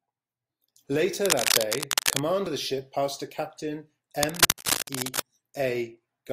Later that day, command of the ship passed to Captain M. E. A.